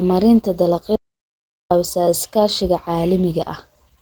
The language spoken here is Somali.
Horumarinta dalagyadu caawisaa iskaashiga caalamiga ah.